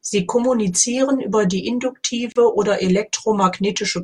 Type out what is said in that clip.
Sie kommunizieren über die induktive oder elektro-magnetische